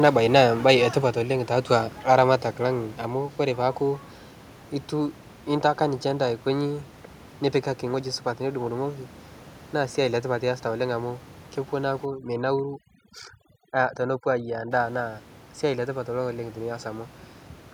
enabaye naa embaye etipat oleng' tatua laramatak lang' amu kore paaku itu intaka ninche ndaa aikonyi nipikaki nkujit supat nidung'udung'oki naa siai letipat iasita oleng' amu kepuo neaku minauru ah tenepuo ayiou endaa naa siai letipat oleng' tinias amu